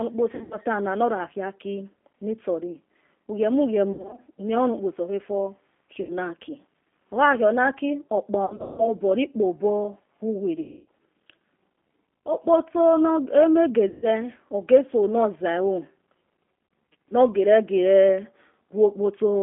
onokposo nata nora khi aki nuosori ugie mor ugie mor umie ohokoso okhefor kionakaki okhaki onaki okpaono omo obo ori kpobo uwere okotso emegeze ogeso nor zawo nogerege re rokpotso nor